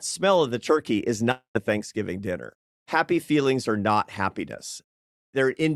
smell of the turkey is not the Thanksgiving dinner. Happy feelings are not happiness, they're an